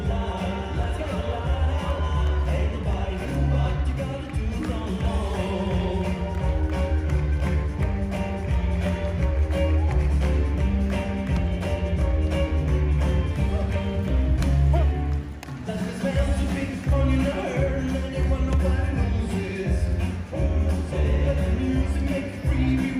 Sounds of being on your nerves